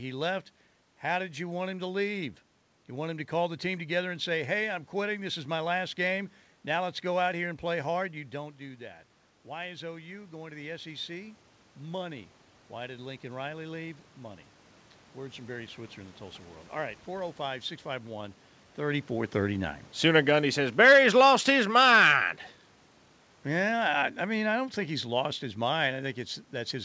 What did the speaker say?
he left. How did you want him to leave? You want him to call the team together and say, hey, I'm quitting. This is my last game. Now let's go out here and play hard. You don't do that. Why is OU going to the SEC? Money. Why did Lincoln Riley leave? Money. Words from Barry Switzer in the Tulsa World. All right, 405 651 3439. Sooner Gundy says, Barry's lost his mind. Yeah, I, I, mean, I don't think he's lost his mind. I think it's that's his